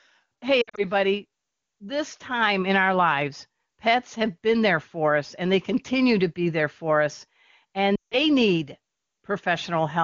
Hey, everybody. This time in our lives, pets have been there for us and they continue to be there for us and they need professional help